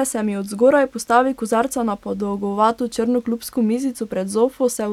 se mi od zgoraj, postavi kozarca na podolgovato črno klubsko mizico pred zofo, se